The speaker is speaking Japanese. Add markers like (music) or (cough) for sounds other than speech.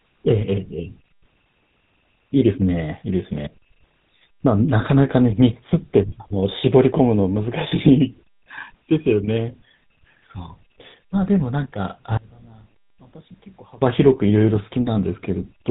ええ、ええ、ええいいですね。いいですね。まあ、なかなかね、3つって、あの、絞り込むの難しい (laughs) ですよね。そう。まあ、でもなんか、あれだな。まあ私も結構幅広くいろいろ好きなんですけれ